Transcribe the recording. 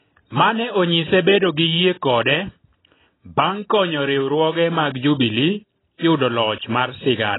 mane onyise bedo gi yie kode bang' konyo riwruoge mag Jubilee yudo loch mar sigana